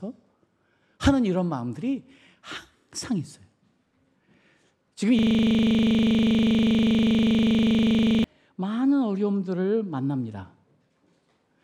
하는 이런 마음들이 항상 있어요. 지금 많은 어려움들을 만납니다.